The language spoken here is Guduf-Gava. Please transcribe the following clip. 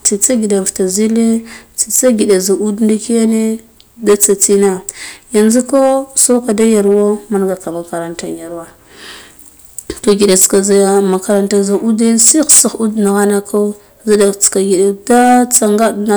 tsitsa gidi fita zile tsitsa ngiɗe za ud ndikere da tsatsi nagha yanzu ko soko da yarwo manga ka manga karatu yarwa toh gidata ka za makaranta za ude sigh sighj ude nagheno zidats ka diɗo daatsa ga